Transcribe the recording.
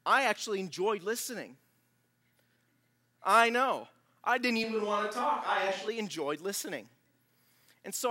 I actually enjoyed listening. I know. I didn't even want to talk. I actually enjoyed listening. And so